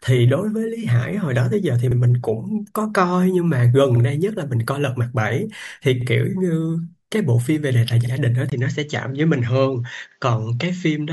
thì đối với Lý Hải hồi đó tới giờ thì mình cũng có coi nhưng mà gần đây nhất là mình coi Lật Mặt Bảy thì kiểu như cái bộ phim về đề tài gia đình đó thì nó sẽ chạm với mình hơn còn cái phim đó hình